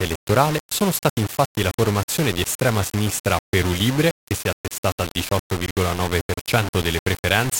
elettorale sono stati infatti la formazione di estrema sinistra Perù Libre, che si è attestata al 18,9% delle preferenze,